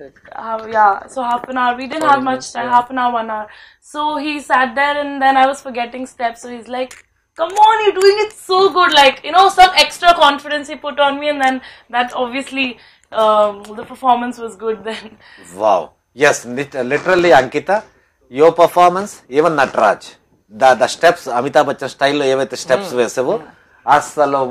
it. Uh, yeah. So half an hour. We didn't have much time. Yeah. Half an hour, one hour. So he sat there, and then I was forgetting steps. So he's like, come on you're doing it so good like you know some extra confidence he put on me and then that obviously um, the performance was good then wow yes literally ankita your performance even natraj the the steps amitabh bachchan style lo evaithe steps vesavo అసలు